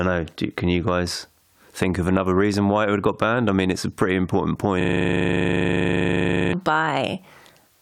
know. Do, can you guys think of another reason why it would have got banned? I mean, it's a pretty important point. out by